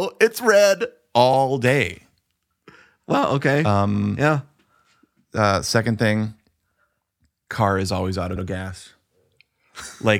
It's red all day. Well, Okay. Um, yeah. Uh, second thing, car is always out of gas. like